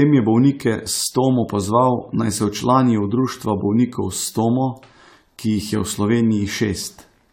tem je bolnike s stomo pozval, naj se včlanijo v društva bolnikov s stomo, ki jih je v Sloveniji šest.